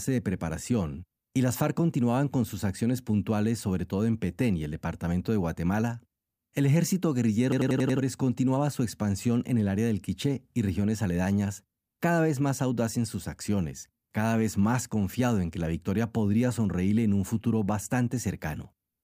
de preparación y las FARC continuaban con sus acciones puntuales, sobre todo en Petén y el departamento de Guatemala, el ejército guerrillero pobres continuaba su expansión en el área del Quiché y regiones aledañas, cada vez más audaz en sus acciones, cada vez más confiado en que la victoria podría sonreírle en un futuro bastante cercano